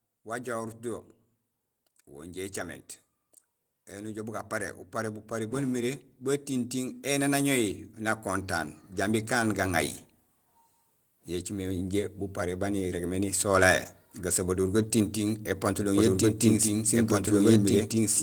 wa jahorut do wo injé icéménut. Éni ujoow bu gaparé, uparé buparé baan umiré ba tintiiŋ éni aan aŋowi nakontaan jambi kaan gaŋay. Yo écimé injé buparé baan irégmé nisolahé gasabadoor ga tintiiŋ, épantulong ya tintiiŋ siin gajuho gaan umiré sijahoor